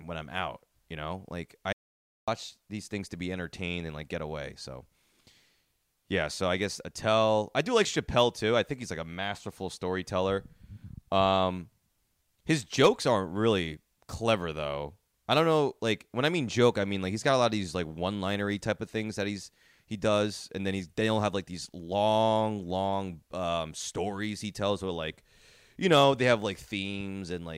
when I'm out. You know, like I watch these things to be entertained and like get away. So yeah, so I guess Attell. I do like Chappelle too. I think he's like a masterful storyteller. Um, his jokes aren't really clever though. I don't know. Like when I mean joke, I mean like he's got a lot of these like one-linery type of things that he's he does, and then he's then he'll have like these long, long um, stories he tells with like you know they have like themes and like